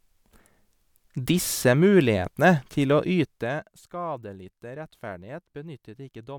Disse mulighetene til å yte skadelidte rettferdighet, benyttet ikke